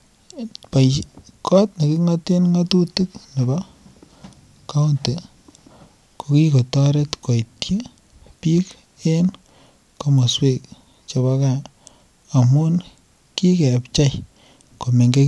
kot nekingoten ngatutik nebo kaunti ko ki kotoret koityi bik en komoswek chebo gaa amun kikebchei komengekitu